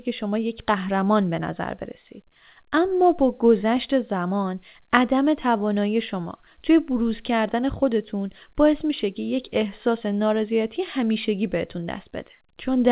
که شما یک قهرمان به نظر برسید اما با گذشت زمان عدم توانایی شما توی بروز کردن خودتون باعث میشه که یک احساس نارضایتی همیشگی بهتون دست بده چون